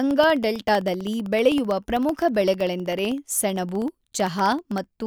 ಗಂಗಾ ಡೆಲ್ಟಾದಲ್ಲಿ ಬೆಳೆಯುವ ಪ್ರಮುಖ ಬೆಳೆಗಳೆಂದರೆ ಸೆಣಬು, ಚಹಾ ಮತ್ತು